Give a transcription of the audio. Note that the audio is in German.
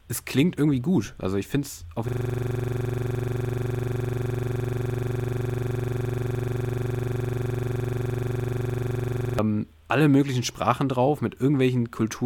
es klingt irgendwie gut. Also ich finde es auf Ähm, alle möglichen Sprachen drauf mit irgendwelchen Kulturen.